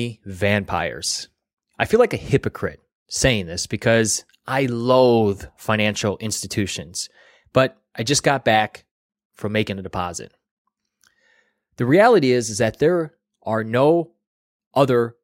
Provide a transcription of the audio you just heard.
vampires. I feel like a hypocrite saying this because I loathe financial institutions, but I just got back from making a deposit. The reality is, is that there are no other